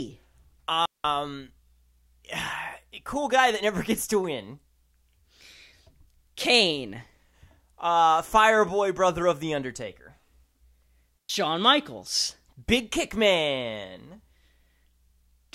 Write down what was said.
Um, cool guy that never gets to win. Kane. Uh, Fireboy, brother of the Undertaker. Shawn Michaels. Big Kick Man.